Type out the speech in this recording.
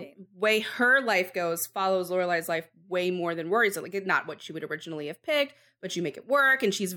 The way her life goes follows Lorelai's life way more than Rory's. Like not what she would originally have picked, but you make it work, and she's